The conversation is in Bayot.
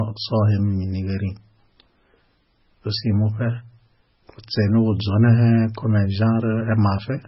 sohe míminiġarin. Ósi muṗe kuśenuġuźonẽhe kom eĵãr emafe